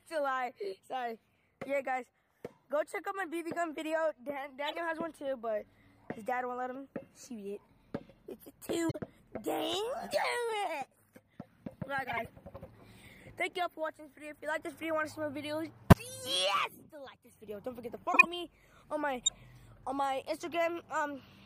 a lie. Sorry. Yeah, guys. Go check out my BB gun video. Dan Daniel has one too, but his dad won't let him shoot it. It's too dangerous. Bye, guys. Thank you all for watching this video. If you like this video, want to see more videos, yes, to like this video. Don't forget to follow me on my on my Instagram um